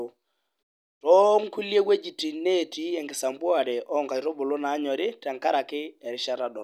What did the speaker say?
, too nkulie wuejitin netii enkisampuare oo nkaitubulu naanyori tenkaraki erishata